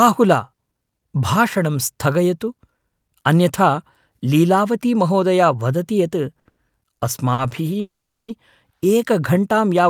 राहुल ! भाषणं स्थगयतु, अन्यथा लीलावती महोदया वदति यत् अस्माभिः एकघण्टां